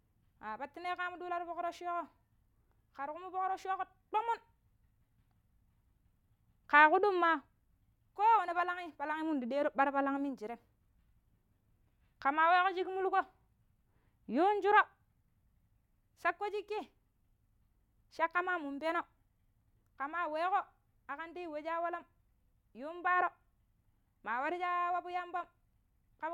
maa pattineeƙo am ɗuula ti fo̱ƙro̱cco̱o̱ƙo, ƙira kumu fo̱ƙro̱cco̱o̱ƙo to̱mo̱n kaako̱udɗn ma ko wani palangi palangi mun di ɗeero̱ a̱ara palang minjire, ƙe maa weeƙo shik mulko, yun shuro̱ sako shikki caƙƙa ma muu peno̱, ƙe maa weeo̱o aƙam ta nyii we shi a walama yun paaro̱ maa warji ya wabu yambam, ka